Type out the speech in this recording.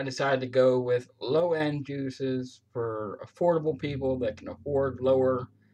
decided to go with low end juices for affordable people that can afford lower